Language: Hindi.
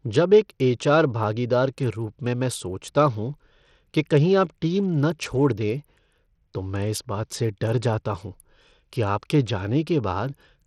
जब एक एच.आर. भागीदार के रूप में मैं सोचता हूँ कि कहीं आप टीम न छोड़ दें, तो मैं इस बात से डर जाता हूँ कि आपके जाने के बाद